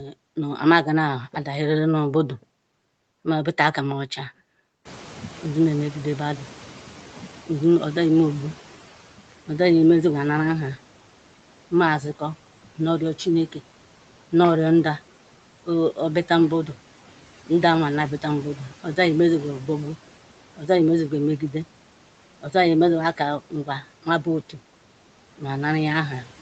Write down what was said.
Nu-kpamayana adahiri nu-budu, ma bira aka ocha nzunemegide badu oda-nye meyogbu odanye mesuguona ra nha nmaziko nnoru chineke nnoru ndah obita budu ndahwan na obita budu ozanye mezigu ogwugbu oza nye mezi qu omegide oza nye mezigu akaa ngwa mabu otu ma-nnaraya nha